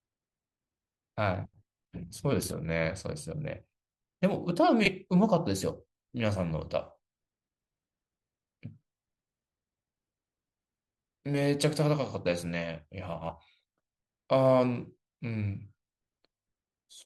はい。そうですよね。そうですよね。でも、歌はみ、うまかったですよ。皆さんの歌。めちゃくちゃ高かったですね。いや、あー、うん。